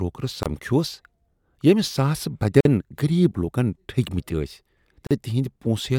brokers سمکھیوس ییٚمۍ ساسہٕ بدین غریب لوکن ٹھگۍمتۍٲسۍتہٕ تہنٛدۍ پونسہٕ